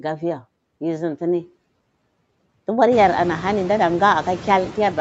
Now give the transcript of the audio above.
gafiya yi zindi tini tuburyal ahani nda nda k nga aka kyel